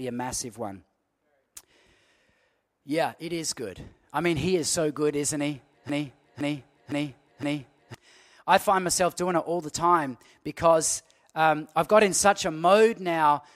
a massive one. Yeah, it is good. I mean, he is so good, isn't he? I find myself doing it all the time because um, I've got in such a mode now